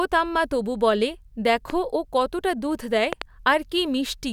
পর্বতাম্মা তবু বলে, দেখো ও কতটা দুধ দেয়, আর কী মিষ্টি!